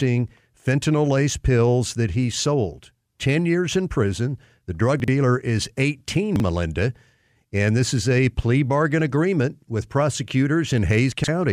fentanyl lace pills that he sold. 10 years in prison. The drug dealer is 18, Melinda. And this is a plea bargain agreement with prosecutors in Hays County.